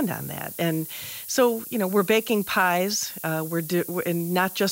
on that. And so, you know, we're baking pies. Uh, we're, do, and not just